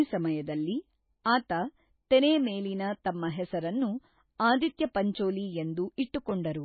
ಸಮಯದಲ್ಲಿ, ಆತ ತೆರೆಮೇಲಿನ ತಮ್ಮ ಹೆಸರನ್ನು ಆದಿತ್ಯ ಪಂಚೋಲಿ ಎಂದು ಇಟ್ಟುಕೊಂಡರು.